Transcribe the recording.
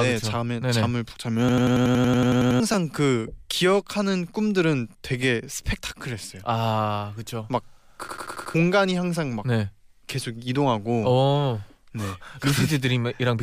그렇죠. 잠에 네네. 잠을 푹 자면 항상 그 기억하는 꿈들은 되게 스펙타클했어요. 아, 그렇죠. 막 그 공간이 항상 막 네. 계속 이동하고. 어. 네. 루시드림이랑